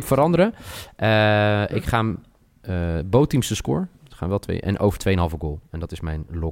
veranderen. Eh, ik ga hem... Eh, bootteams score. gaan wel twee. En over 2,5 goal. En dat is mijn lok